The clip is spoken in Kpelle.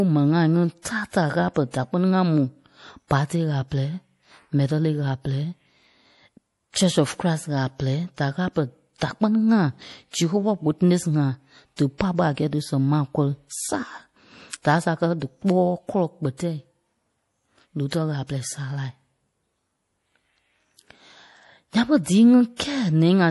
m̀ɛni ŋai ŋí tàa taa ɣâla pɛrɛ da kpɛ́ni ŋa mu. Bate ɣâla pɛrɛi, Mɛtɛle ɣâla pɛrɛi, Church of Christ ɣâla pɛrɛi, da ɣâla pɛrɛ da kpɛ́ni ŋa. Jehowa witness ŋai, dí pâ ɓɛ́ a gɛ́ɛ dí sɛŋ maa kɔ́ri sâa. Dâa sâa kɛ́ dí kpɔ́ɔi kɔlɔ kpɛtɛi Lutɛ ɣala pɛrɛi sârai. Ǹya ɓé díi ŋí kɛ́ɛ ǹɛnî ŋai